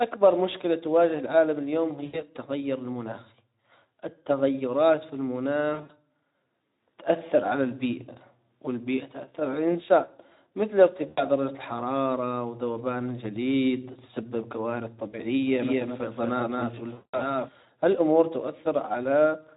اكبر مشكلة تواجه العالم اليوم هي التغير المناخي التغيرات في المناخ تؤثر على البيئة والبيئة تأثر على الانسان مثل ارتفاع درجة الحرارة وذوبان الجليد وتسبب كوارث طبيعية مثل فيضانات والجفاف هالامور تؤثر على